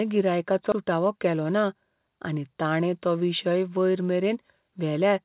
गिरायकाचो सुटावो केलो ना आनी ताणें तो विशय वयर मेरेन व्हेल्यार